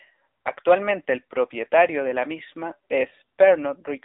Actualmente el propietario de la misma es Pernod